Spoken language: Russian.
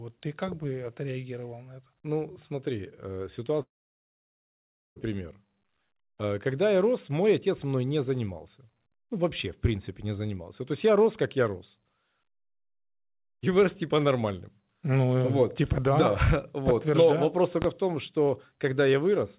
Вот ты как бы отреагировал на это? Ну, смотри, э, ситуация пример. Э, когда я рос, мой отец мной не занимался. Ну, вообще, в принципе, не занимался. То есть я рос, как я рос. И вырос типа нормальным. Ну, вот. типа да. да вот. Но вопрос только в том, что когда я вырос,